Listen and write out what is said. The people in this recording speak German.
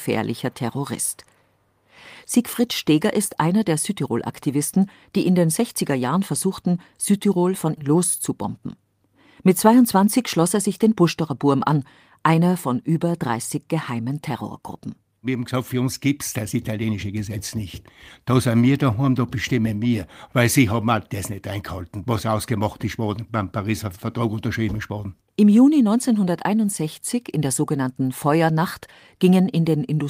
gefährlicher Terrorist. Siegfried Steger ist einer der Südtirol-Aktivisten, die in den 60er Jahren versuchten, Südtirol von loszubomben. Mit 22 schloss er sich den Buschterer Burm an, einer von über 30 geheimen Terrorgruppen. Wir haben gesagt, für uns gibt es das italienische Gesetz nicht. Da sind wir daheim, da bestimmen wir. Weil sie haben auch das nicht eingehalten, was ausgemacht ist worden, beim Pariser Vertrag unterschrieben ist worden. Im Juni 1961, in der sogenannten Feuernacht, gingen in den